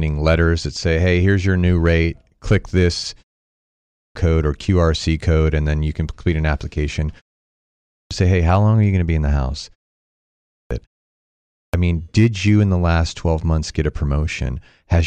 sending letters that say, hey, here's your new rate. Click this code or QRC code, and then you can complete an application. say, hey, how long are you going to be in the house? it? I mean, did you in the last 12 months get a promotion? Has